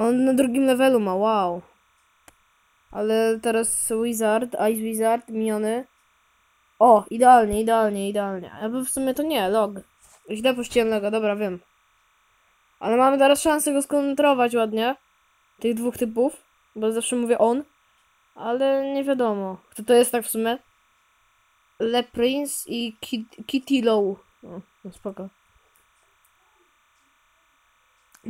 On na drugim levelu ma, wow. Ale teraz Wizard, Ice Wizard, miniony. O, idealnie, idealnie, idealnie. Albo w sumie to nie, log. Źle puściłem loga, dobra, wiem. Ale mamy teraz szansę go skontrować ładnie. Tych dwóch typów. Bo zawsze mówię on. Ale nie wiadomo, kto to jest tak w sumie. Le Prince i Kitty Low. no spoko.